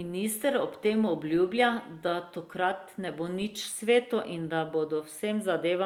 Minister ob tem obljublja, da tokrat ne bo nič sveto in da bodo vsem zadevam